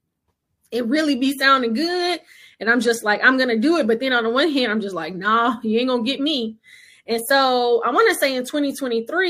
it really be sounding good. And I'm just like, I'm gonna do it. But then on the one hand, I'm just like, nah, you ain't gonna get me. And so I want to say in 2023,